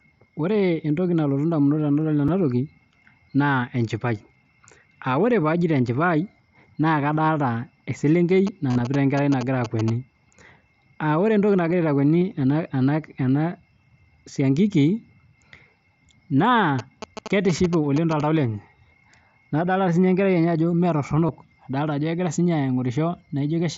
Ore entoki nalotu ndamunot anadol ina na enchipae amu ore pajoito enchipae na adolta eselenkei nanapita enkerai nagira akweni aa ore entoki nagira aitakueni enasia kiki na etishipe oleng toltau lenye nadolta sinye enkerai enye ajo metoronok egira sinye aingorisho naino keshipa